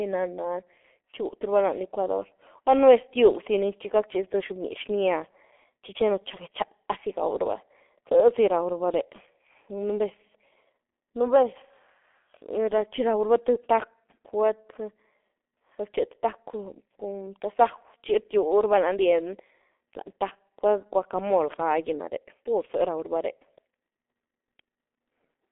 nahn nahn xi gut rabany lany licuador, gula nu’ vez tiugzy ni, xi gactxe zy ni th xyob giny xnya, xi txeny lo txag get nxaá zy gau raba, zëzy raw raba reé, nu’ vez, nu’ vez xi raw raba th tacwë, gula th, ractxe th tacwë cun tasajw xi rtiug raba lany rieny lany tacwë, gulá guacamol gagi nare’, pur zy ragw raba reé.